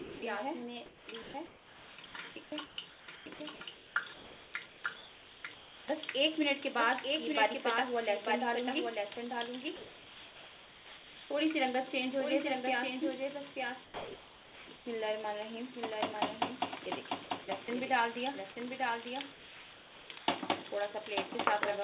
सी प्याज मैंने ली है ठीक है ये देखिए बस एक मिनट के बाद ये बारीक कटा हुआ लहसुन डालूँगी थोड़ी सी रंगत चेंज हो जाए बस प्याज की बसमिल्लर रहीम ये देखिए लहसुन भी डाल दिया थोड़ा सा प्लेट के साथ लगा